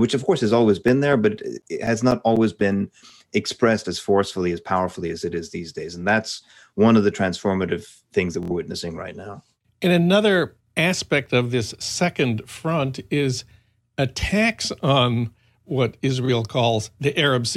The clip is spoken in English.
which of course has always been there, but it has not always been expressed as forcefully, as powerfully as it is these days. And that's one of the transformative things that witnessing right now. And another aspect of this second front is attacks on what Israel calls the Arab